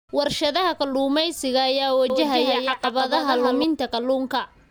Warshadaha kalluumeysiga ayaa wajahaya caqabadaha luminta kalluunka.